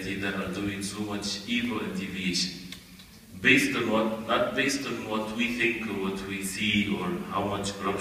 they are doing so much evil and deviation based on what, not based on what we think or what we see or how much corruption